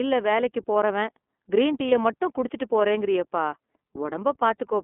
வேலைக்கு போறவன், க்ரீன் டீயை மட்டும் குடிச்சுட்டுப் போறேங்கறீயேப்பா... ஒடம்பை பாத்துக்கோப்பா.